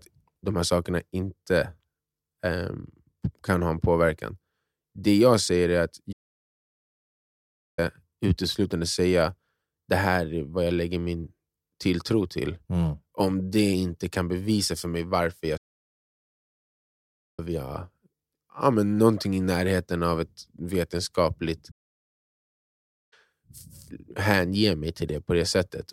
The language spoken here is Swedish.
att de här sakerna inte eh, kan ha en påverkan. Det jag säger är att inte uteslutande säga det här är vad jag lägger min tilltro till. Mm. Om det inte kan bevisa för mig varför jag behöver jag ja, men någonting i närheten av ett vetenskapligt hänge mig till det på det sättet.